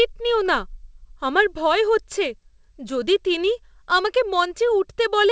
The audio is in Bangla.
নিও না। আমার ভয় হচ্ছে, যদি তিনি আমাকে মঞ্চে উঠতে বলেন।